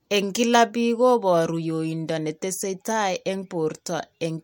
Eng' kila biik kobooru yoindoo netesetai eng' borto eng'